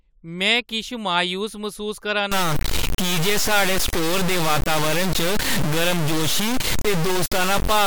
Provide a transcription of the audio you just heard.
में किश मायूस मसूस करा ना आं की जे साढ़े स्टोरै दे वातावरण च गर्मजोशी ते दोस्ताना भाव